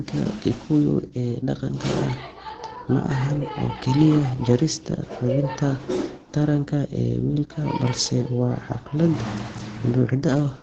Kikuyu ee dhaqanka ah ma ahan oo keliya jarista xubinta taranka ee wiilka, balse waa xaflad buuxda oo